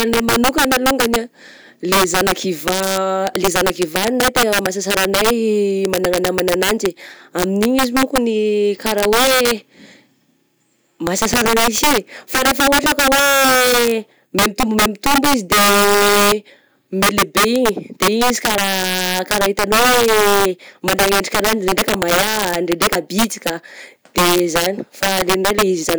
anay manokana alongany ah, le zana kivà le zana kivà nay tegna mahasasara anay magnana namagna ananjy, amin'igny izy monkony ka raha hoe mahasasaranay sy eh, fa rehefa ohatra ka hoe me mitombo me mitombo izy de me lehibe igny, de igny izy ka raha ka raha hitanao hoe magna endrika agnazy ndrandraika mahia, ndraindraika bitsika, de zany fa gny anay le zana